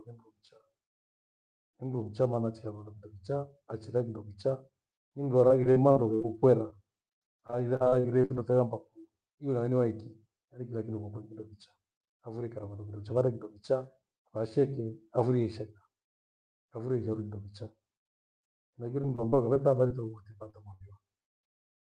ni mndu mchaa. Ni mndu mcha maana acherera kindo kichaa, achila kindo kichaa ni mndu araghire mambo gherukwena. Ah- araghire findo fayambwa kwi, iwe nawe ni waaiki wewe kila kindo ni muokoe mlinga kicha. Avurika na vandu kindo nchalado kindo kichaa asheke afurie ishe. Afurie ni ivandu kindo kichaa na aghire mndu ambao ukileta habari zako ukazipata mambio.